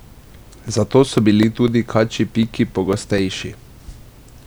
Zato so bili tudi kačji piki pogostejši.